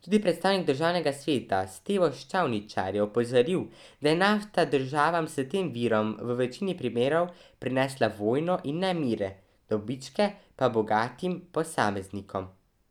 Tudi predstavnik državnega sveta Stevo Ščavničar je opozoril, da je nafta državam s tem virom v večini primerov prinesla vojno in nemire, dobičke pa bogatim posameznikom.